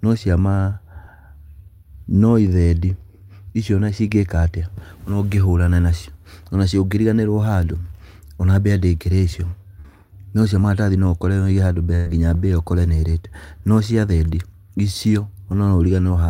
no cia ma, no thendi icio ona ũngĩka atĩa ona ũngĩhũrana nacio, onacio ũngĩriganĩrwo handũ ona mbĩa ndĩngĩrĩa icio, no cia maratathi noũkorere waiga handũ nginya mbĩa ũkore nĩirĩte, no cia thendi, icio, ona noũriganĩrwo